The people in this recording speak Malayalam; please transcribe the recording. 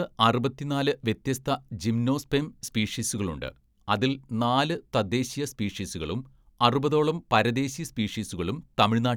അറുപത്തിനാല് വ്യത്യസ്ത ജിംനോസ്പേം സ്പീഷീസുകളുണ്ട്, അതിൽ നാല് തദ്ദേശീയ സ്പീഷീസുകളും അറുപതോളം പരദേശി സ്പീഷീസുകളും തമിഴ്‌നാട്ടിലുണ്ട്.